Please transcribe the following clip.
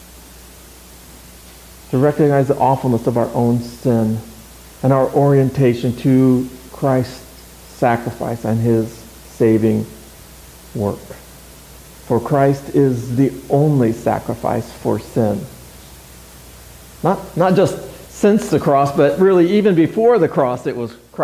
To recognize the awfulness of our own sin and our orientation to Christ's sacrifice and his saving work. For Christ is the only sacrifice for sin. Not, not just since the cross, but really even before the cross, it was